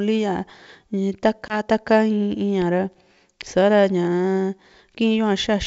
iyaa taka taka in in a ra sa´ra ñaa kii´yo a